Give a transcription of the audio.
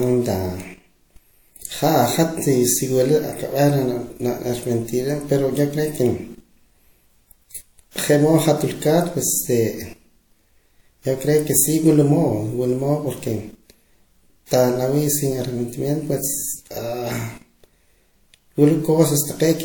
jaa' hat si wula aqa'b'eh reh na b'anam arrepentir awiib' pero yo creek je' mood hat wilkaat yo creek que sí wila mood wila mood porque tah na wii' sin arrepentimiento wila cosas taqee'